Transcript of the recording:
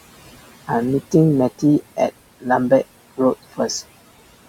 I am meeting Mettie at Lambeth Walk first